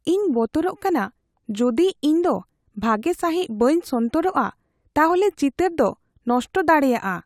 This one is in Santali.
ᱤᱧ ᱵᱚᱛᱚᱨᱚᱜ ᱠᱟᱱᱟ ᱡᱩᱫᱤ ᱤᱧ ᱫᱚ ᱵᱷᱟᱜᱮ ᱥᱟᱹᱦᱤᱫ ᱵᱟᱹᱧ ᱥᱚᱱᱛᱚᱨᱚᱜᱼᱟ ᱛᱟᱦᱚᱞᱮ ᱪᱤᱛᱟᱹᱨ ᱫᱚ ᱱᱚᱥᱴᱚ ᱫᱟᱲᱮᱭᱟᱜᱼᱟ ᱾